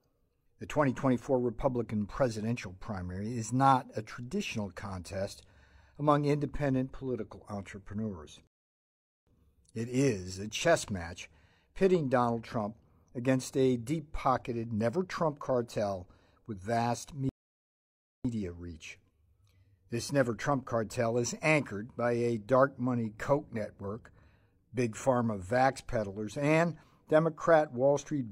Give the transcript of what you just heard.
The 2024 Republican presidential primary is not a traditional contest among independent political entrepreneurs. It is a chess match pitting Donald Trump against a deep pocketed, never Trump cartel with vast media reach. This never Trump cartel is anchored by a dark money Koch network, big pharma vax peddlers, and Democrat Wall Street